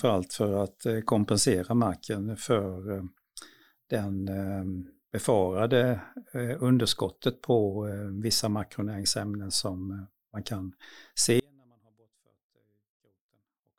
framförallt för att eh, kompensera marken för eh, den eh, befarade underskottet på vissa makronäringsämnen som man kan se när man har bortfört groten. Och